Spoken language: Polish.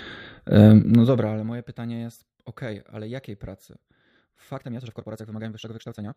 E, no dobra, ale moje pytanie jest, ok, ale jakiej pracy? Faktem jest, że w korporacjach wymagają wyższego wykształcenia.